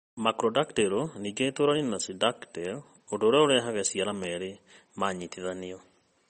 Macrodactyly ningĩ no ĩtũũranie na syndactyly, ũndũ ũrĩa ũrehaga ciara merĩ manyitithanĩtio.